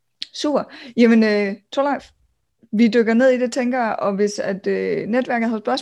super. Jamen, øh, to life. Vi dykker ned i det, tænker jeg, og hvis at øh, netværket har